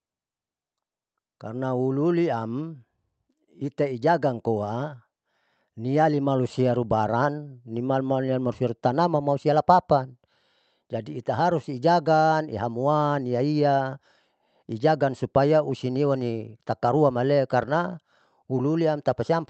karna uliuliam ita ijaga amkoa niali malusia rubarang nimalu malu sia lutatinam mamalusia lapapa jadi itaharus ijaga ihamuan iaia ijagan suapa usiewan takaruan male'e, karna uliuliam tapasiam